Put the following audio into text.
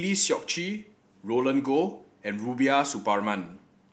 Lee Seok Chee Roland Goh and Rubiah Suparman